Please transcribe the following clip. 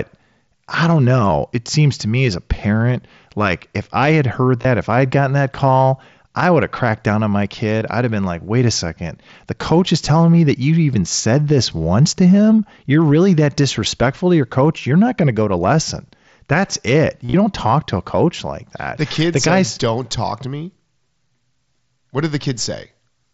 I don't know. It seems to me as a parent, like if I had heard that, if I had gotten that call, I would have cracked down on my kid. I'd have been like, wait a second. The coach is telling me that you even said this once to him. You're really that disrespectful to your coach. You're not going to go to lesson. That's it. You don't talk to a coach like that. The kids the guys, don't talk to me. What did the kids say?